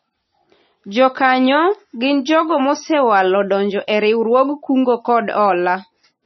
Jokanyo gin jogo mosewalo donjo e riwruog kungo kod hola